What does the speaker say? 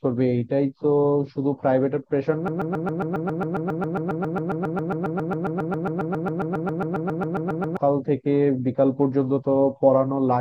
করবে এইটাই তো শুধু প্রাইভেটের প্রেশার না সকাল থেকে বিকাল পর্যন্ত তো পড়ানো